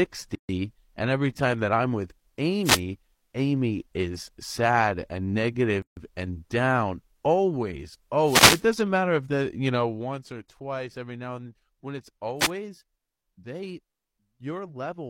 60, and every time that I'm with Amy, Amy is sad and negative and down always, oh, it doesn't matter if the you know once or twice every now and then, when it's always, they your level